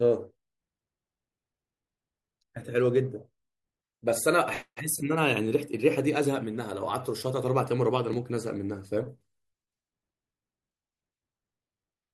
اه ريحتها حلوه جدا بس انا احس ان انا يعني ريحه الريحه دي ازهق منها لو قعدت رشها تلات اربع ايام ورا بعض انا ممكن ازهق منها فاهم